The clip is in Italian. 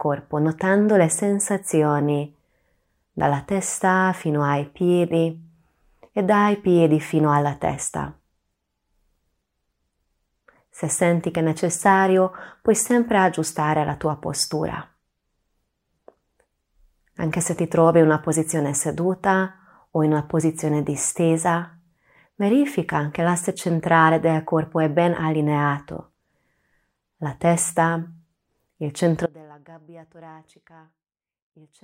corpo, notando le sensazioni dalla testa fino ai piedi e dai piedi fino alla testa. Se senti che è necessario, puoi sempre aggiustare la tua postura. Anche se ti trovi in una posizione seduta o in una posizione distesa, verifica che l'asse centrale del corpo è ben allineato. La testa, il centro